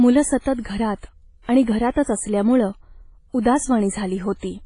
मुलं सतत घरात आणि घरातच असल्यामुळं उदासवाणी झाली होती.